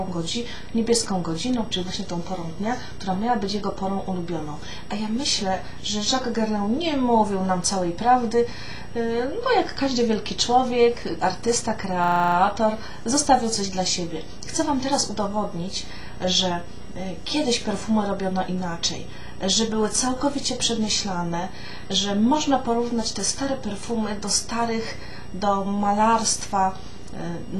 godziną, niebieską godziną, czyli właśnie tą porą dnia, która miała być jego porą ulubioną. A ja myślę, że Jacques Gerlon nie mówił nam całej prawdy, y, bo jak każdy wielki człowiek, artysta, kreator, zostawił coś dla siebie. Chcę Wam teraz udowodnić, że y, kiedyś perfumy robiono inaczej, że były całkowicie przemyślane, że można porównać te stare perfumy do starych, do malarstwa, E,